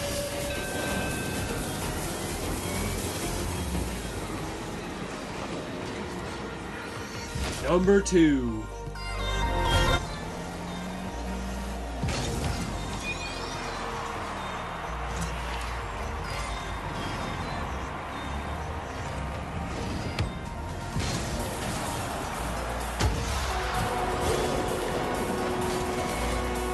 number two.